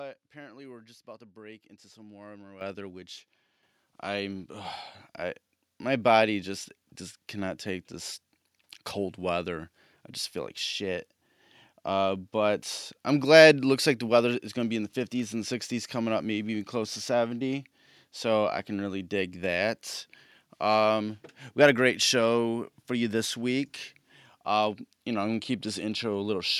but apparently we're just about to break into some warmer weather, which I'm, I, my body just just cannot take this cold weather. I just feel like shit. Uh, but I'm glad. Looks like the weather is going to be in the 50s and 60s coming up, maybe even close to 70. So I can really dig that. Um, we got a great show for you this week. Uh, you know, I'm gonna keep this intro a little